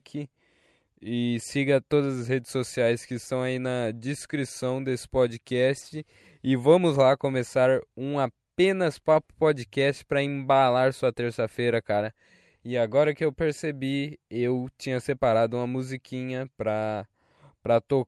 E siga todas as redes sociais que estão aí na descrição desse podcast. E vamos lá começar um apenas papo podcast para embalar sua terça-feira, cara. E agora que eu percebi, eu tinha separado uma musiquinha para pra tocar